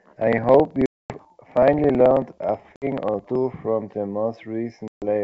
I hope finally learned a thing or two from the most recent layoff.